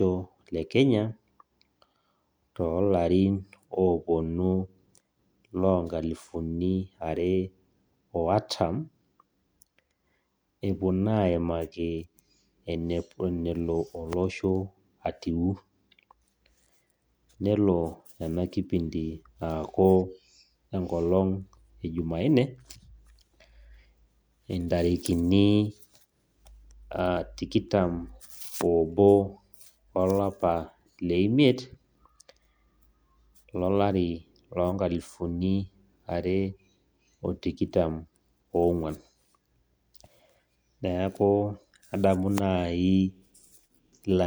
lekenya tolarin oponu lonkalifuni are oartam, epuo naa aimaki enelo olosho atiu, nelo enakipinti aaku enkolong ejumanne , ntarikini tikitam obo olapa leimiet , lalori loonkalifuni are otikitam . Neku adamu nai